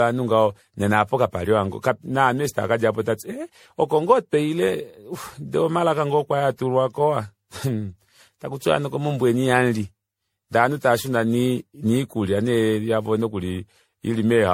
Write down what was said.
anhu ngaho nena aapo kapali ohango novanhu eshi taakadja aako otavati ee okongoo twaile ndee omalaka ngoo kwali hatuulwa aako waa umm takutiwa hano komaumbo eni ihamuli ndee ovanhu tava shuna noikulya yavo nokuli ili meehauto